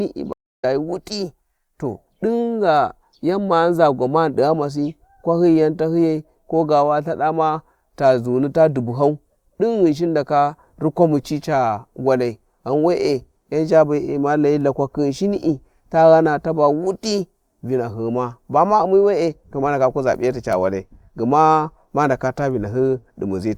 i ghayi wuti to dingha yan ma nza gurariani di ghamaisi kwahyi yan tahyiysi ko usa Ithads ma ta zuuni ta dubuhay din ghimshin ndala rukwami ci ca walai ghan we`e yan zha be`e ma layi, lhakwathi ghinshini'i ta ghana tabą wuti vinahyi ghuma bu ma u'mi we`e to ma ndaka kuza p`i yatia walai gma ma ndaka ta vinshyi, di muzi